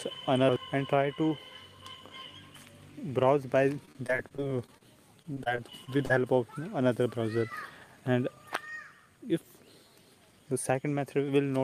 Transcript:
another and try to browse by that uh, that with the help of another browser and if the second method will